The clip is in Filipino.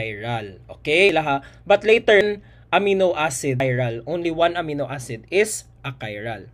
chiral. Okay? sila ha. But later, one amino acid chiral. Only one amino acid is a chiral.